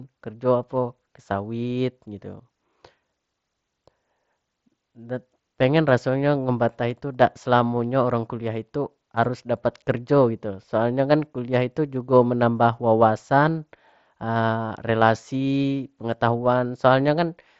kerja apa gitu tak selamanya orang kuliah itu harus dapat kerja itu soalnya kan kuliah itu juga menambah wawasan relasi pengetahuan